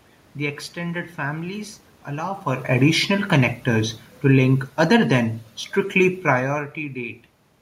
The extended families allow for additional connectors to link other than strictly priority date.